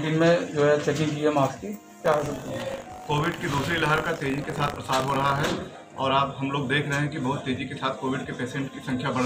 canteen में जो है चेकिंग की है मास्क की क्या कोविड की दूसरी लहर का तेजी के साथ प्रसार हो रहा है और आप हम लोग देख रहे हैं कि बहुत तेज़ी के साथ कोविड के पेशेंट की संख्या बढ़